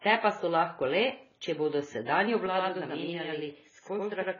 Te pa so lahko le, če bodo sedanjo vlado zamenjali s konstruktivno